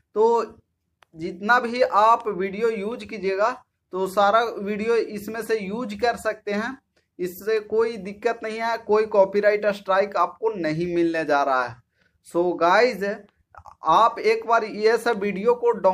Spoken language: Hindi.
तो जितना भी आप वीडियो यूज कीजिएगा तो सारा वीडियो इसमें से यूज कर सकते हैं इससे कोई दिक्कत नहीं है कोई कॉपीराइट स्ट्राइक आपको नहीं मिलने जा रहा है सो so गाइज आप एक बार ये सब वीडियो को